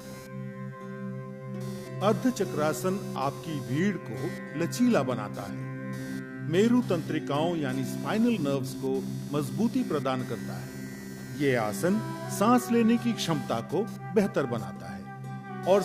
अर्ध चक्रासन आपकी रीढ़ को लचीला बनाता है मेरु तंत्रिकाओं यानी स्पाइनल नर्व्स को मजबूती प्रदान करता है ये आसन सांस लेने की क्षमता को बेहतर बनाता है और